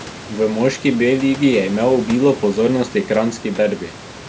V moški B ligi je imel obilo pozornosti kranjski derbi.